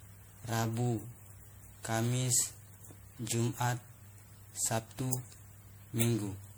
rabu kamis jumat sabtu minggu.